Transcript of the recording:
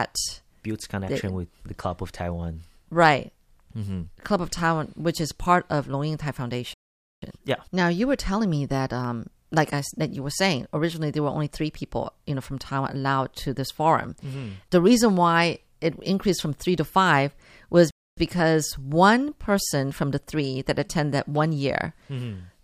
That builds connection the, with the Club of Taiwan. Right. Mm-hmm. Club of Taiwan, which is part of Long Tai Foundation. Yeah. Now, you were telling me that um, like I that you were saying, originally there were only three people, you know, from Taiwan allowed to this forum. Mm-hmm. The reason why it increased from three to five was because one person from the three that attend that one year, mm-hmm.